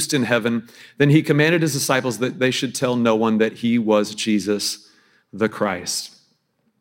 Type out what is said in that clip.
in heaven. Then he commanded his disciples that they should tell no one that he was Jesus the Christ.